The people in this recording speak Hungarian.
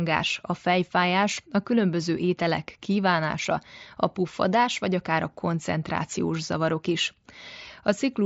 a fejfájás, a különböző ételek kívánása, a puffadás vagy akár a koncentrációs zavarok is a ciklus